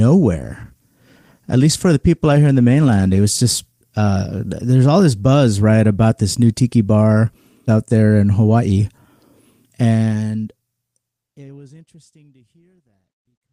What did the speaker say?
nowhere. At least for the people out here in the mainland, it was just uh, there's all this buzz right about this new tiki bar out there in Hawaii, and it was interesting to hear that